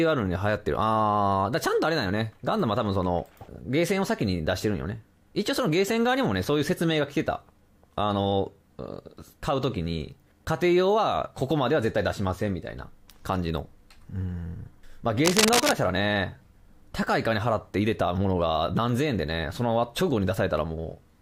用あるのに流行ってる。あー、だちゃんとあれだよね。ガンダムは多分その、ゲーセンを先に出してるんよね。一応そのゲーセン側にもね、そういう説明が来てた。あの、買うときに、家庭用はここまでは絶対出しませんみたいな感じの。うん。まあゲーセン側からしたらね、高い金払って入れたものが何千円でね、その直後に出されたらも